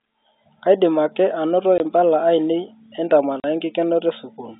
kaidim ake anoto imbala aiinei entemata enkikenoto e sukuul